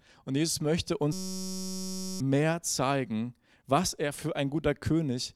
Und Jesus möchte uns mehr zeigen, was er für ein guter König